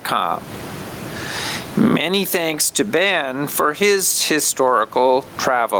com. Many thanks to Ben for his historical